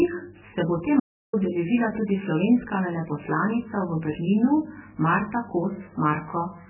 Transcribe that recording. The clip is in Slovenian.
se bo te udeležila tudi slovenska veleposlanica v Berlinu Marta Kos Marko.